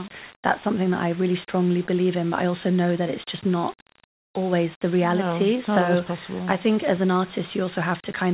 no. that's something that I really strongly believe in. But I also know that it's just not always the reality. No, so I think as an artist, you also have to kind